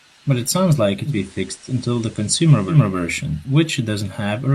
But it sounds like it won't be fixed until the consumer version, which doesn't have a